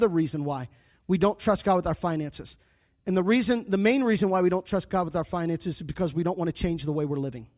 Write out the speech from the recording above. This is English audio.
reason why we don't trust God with our finances. And the reason, the main reason why we don't trust God with our finances is because we don't want to change the way we're living.